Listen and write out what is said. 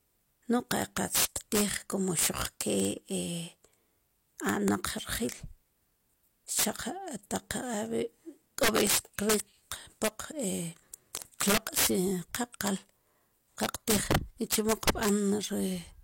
no qa qatz qtij kumo xuq ke e anaq rjil xaq ataq are' k'o vez qriq poq qloq' si qa qal qa qtij i chemo qb'qn